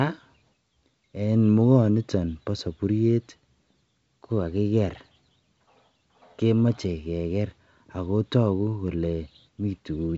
en mukanitin ba saburiet kokakiger kemache kegeragotagu Kole miten tuguk